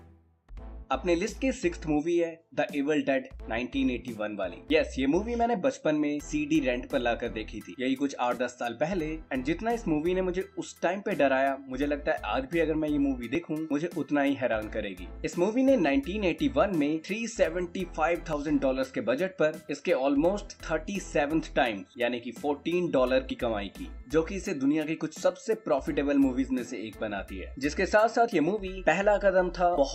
अपने लिस्ट की six movie है द इवल डेड 1981 वाली यस yes, ये मूवी मैंने बचपन में सीडी रेंट पर लाकर देखी थी यही कुछ आठ दस साल पहले एंड जितना इस मूवी ने मुझे उस टाइम पे डराया मुझे लगता है आज भी अगर मैं ये मूवी देखूं मुझे उतना ही हैरान करेगी इस मूवी ने 1981 में 375,000 डॉलर्स के बजट पर इसके ऑलमोस्ट थर्टी टाइम यानी कि 14 डॉलर की कमाई की जो कि इसे दुनिया की कुछ सबसे प्रॉफिटेबल मूवीज में से एक बनाती है जिसके साथ साथ ये मूवी पहला कदम था